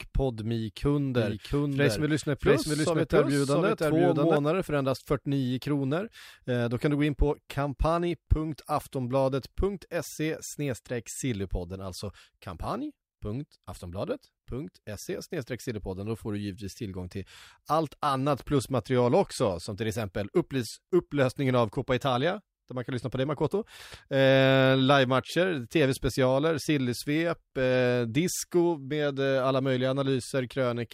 Podmi-kunder. För dig som vill lyssna i Plus så har vi ett erbjudande, två månader för endast 49 kronor. Eh, då kan du gå in på kampanj.aftonbladet.se sillypodden, alltså kampanj www.aftonbladet.se sillepodden. Då får du givetvis tillgång till allt annat plusmaterial också, som till exempel upplösningen av Coppa Italia, där man kan lyssna på dig Makoto. Eh, Live-matcher, tv-specialer, sillysvep, eh, disco med eh, alla möjliga analyser, kröniker